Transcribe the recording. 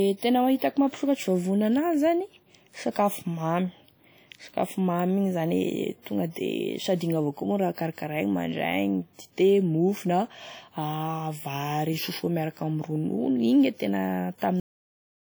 tena hitako mampisokatry vavony ana e sakafo mamy, sakafo mamy igny zany e tonga de sasdy igny avao koa mora karakaraigny mandraigny, dite, mofo, vary sosoa miarakame ronono, igny e tena tamine